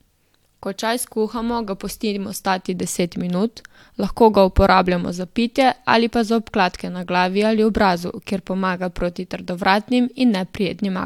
Ko čaj skuhamo ga pustimo stati deset minut, lahko ga uporabljamo za pitje ali pa za obkladke na glavi ali obrazu, kjer pomaga proti trdovratnim in neprijetnim